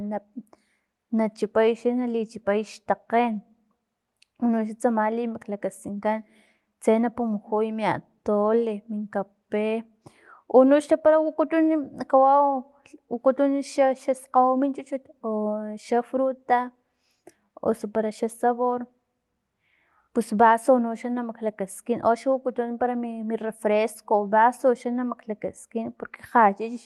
na- nachipay xa nali chipay xtakgen unoxa tsama limaklakaskinkan tse na pumujuy mi atole min kape unoxla para wukutun kawau wakutun xa xaskgawiwi min chuchut o xa fruta, osu para xa sabor pus vaso noxa na maklakaskin oxa para wakutuna mi- mi refresco vaso xa na pumaklakaskin porque ja chichi